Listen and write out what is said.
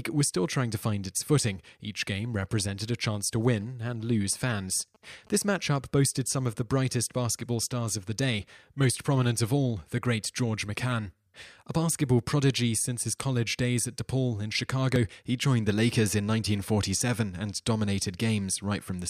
was still trying to find its footing. Each game represented a chance to win and lose fans. This matchup boasted some of the brightest basketball stars of the day, most prominent of all, the great George Mikan. A basketball prodigy since his college days at DePaul in Chicago, he joined the Lakers in 1947 and dominated games right from the